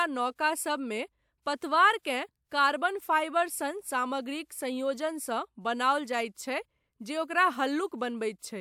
नौकासभमे, पतवारकेँ carbon fibre सन सामग्रीक संयोजनसँ बनाओल जायत छै जे ओकरा हल्लुक बनबैत छै।